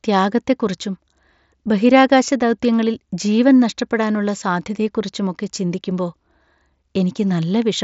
ത്യാഗത്തെക്കുറിച്ചും, ബഹിരാകാശ ദൗത്യങ്ങളിൽ ജീവൻ നഷ്ടപ്പെടാനുള്ള സാധ്യതയെക്കുറിച്ചും ഒക്കെ ചിന്തിക്കുമ്പോ എനിക്ക് നല്ല